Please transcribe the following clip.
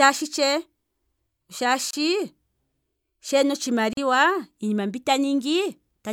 oshaashi tshee, shaashi sheena otshimaliwa iinima mbi taningi, ota